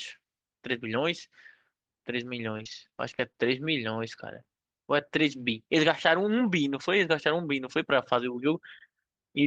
3 bilhões? três milhões. Eu Acho que é 3 milhões, cara. Ou é 3 bi? Eles gastaram um bi, não foi? Eles gastaram um bi, não foi pra fazer o jogo?